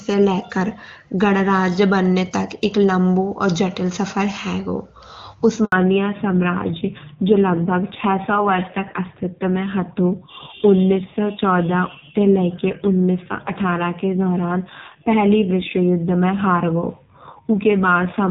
से लेकर गणराज्य बनने तक एक लम्बो और जटिल सफर हैगो। उस्मानिया साम्राज्य जो लगभग छे सौ वर्ष तक अस्तित्व में हतो। उन्नेस सौ चौदह से लेकर उन्नेस सौ अठारह के दौरान पहली विश्वयुद्ध में हर गओ। उके बाद